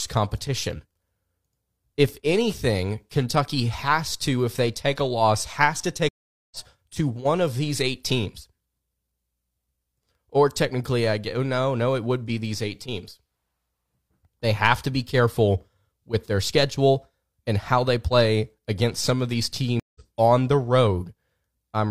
competition. If anything, Kentucky has to, if they take a loss, has to take to one of these eight teams. Or technically, I get oh, no, no, it would be these eight teams. They have to be careful with their schedule and how they play against some of these teams on the road. I'm